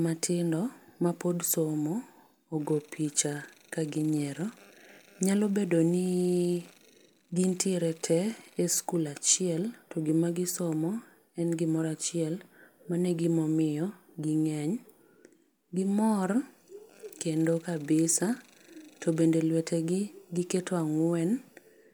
matindo ma pod somo ogo picha ka ginyiero. Nyalo bedo ni gintiere te e skul achiel, to gima gisomo en gimoro achiel, mano e gima omiyo ging'eny. Gimor kendo kabisa, to bende lwete gi giketo ang'wen